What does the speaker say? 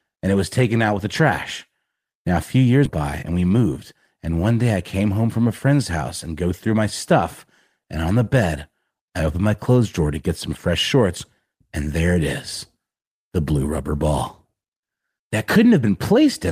and it was taken out with the trash. Now, a few years went by, and we moved, and one day I came home from a friend's house and go through my stuff, and on the bed I open my clothes drawer to get some fresh shorts, and there it is the blue rubber ball. That couldn't have been placed